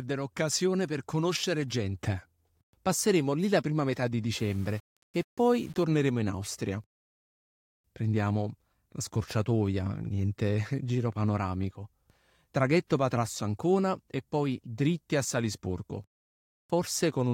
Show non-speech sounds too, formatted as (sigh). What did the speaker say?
perdere occasione per conoscere gente. Passeremo lì la prima metà di dicembre e poi torneremo in Austria. Prendiamo la scorciatoia, niente (laughs) giro panoramico. Traghetto Patrasso Ancona e poi dritti a Salisburgo. Forse con